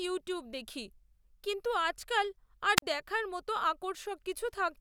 YouTube দেখি। কিন্তু আজকাল আর দেখার মতো আকর্ষক কিছু থাকছে